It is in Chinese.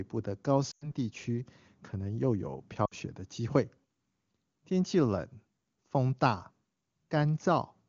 部的高山地区，可能又有飘雪的机会。天气冷。风大、干燥，